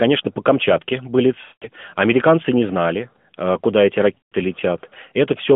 конечно, по Камчатке были цели. Американцы не знали, Э, куда эти ракеты летят. Это все